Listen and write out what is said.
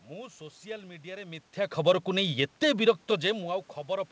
ମୁଁ ସୋସିଆଲ୍ ମିଡିଆରେ ମିଥ୍ୟା ଖବରକୁ ନେଇ ଏତେ ବିରକ୍ତ ଯେ ମୁଁ ଆଉ ଖବର ପଢ଼ୁନାହିଁ।